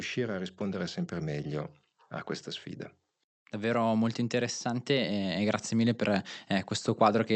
riuscire a rispondere sempre meglio a questa sfida davvero molto interessante e, grazie mille per eh, questo quadro